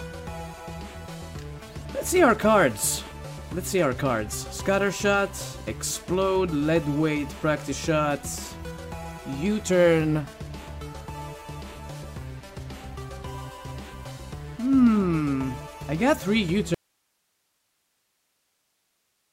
Let's see our cards. Let's see our cards. Scatter shot, explode, lead weight, practice shot, U-turn. Hmm. I got three U-turns.